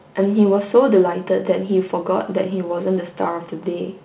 and he was so delighted that he forgot that he wasn't the star of the day